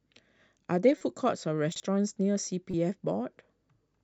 are there food courts or restaurants near C P F Board